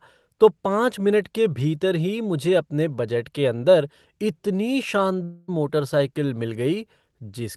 तो पाँच मिनट के भीतर ही मुझे अपने बजट के अंदर इतनी शानदार मोटरसाइकिल मिल गई जिसकी